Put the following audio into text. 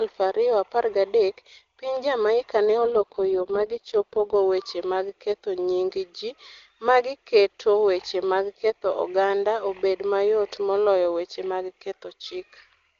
2013, piny Jamaica ne oloko yo ma gichopogo weche mag ketho nying ji, ma giketo weche mag ketho oganda obed mayot moloyo weche mag ketho chik.